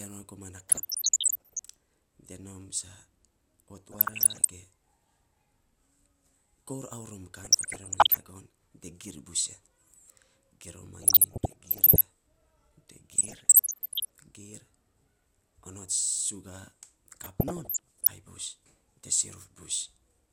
rom ya, koman na kap, te saa hot wara ge kour aurom kan fakei romanyi gagon te giir bus ya, giir romanyi, te giir ya, te giir onots suga kap non, ai bus, nyi te siruf bus